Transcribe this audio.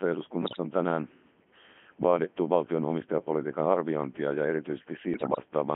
Eduskunnassa on tänään vaadittu valtion omistajapolitiikan arviointia ja erityisesti siitä vastaavan